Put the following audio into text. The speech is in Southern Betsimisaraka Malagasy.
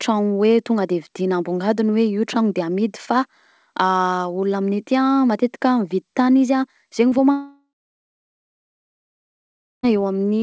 tragno hoe tonga de vidiagna ambongadiny hoe io tragno de amidy fa olona amignay aty an matetika mividy tany izy de zay vao eo amin'ny